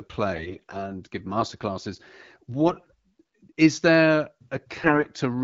play and give masterclasses. What is there a characteristic